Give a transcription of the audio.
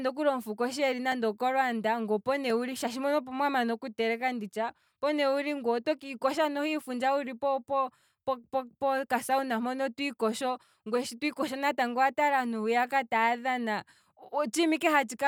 okuli shi omufuko eli nande okolwaanda, shaashi mpono opo mwamana oku teleka nditya, opo ne wuli ngweye oto kiikosha iifundja wuli po- po- po- pokasawuna mpono twiikosho ngweye shi twiikosho owa tala aantu kondje hwiya taya dhana, otshiima ike hatshi kala